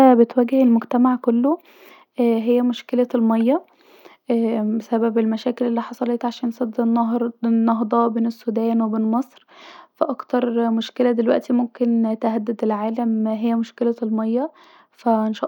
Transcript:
بتواجه العمل كله هي مشكله المايه بسبب المشاكل الي حصلت بسبب سد النهر اا سد النهضة بين السودان وبين مصر ف اكتر مشكله دلوقتي ممكن تهدد العالم هي مشكله المايه ف أن شاء